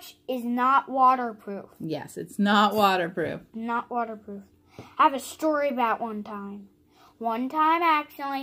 is not waterproof. Yes, it's not waterproof. Not waterproof. I have a story about one time one time accidentally